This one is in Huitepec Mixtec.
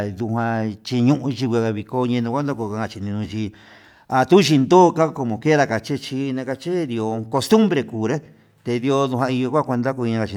yuña'a chiniu ndavii xhikoya'a nongua xhindo kayiyo chí ayu chin dó ko ka kochenra kachixhi nakaxerio costumbre tedi'ó no kuanta keña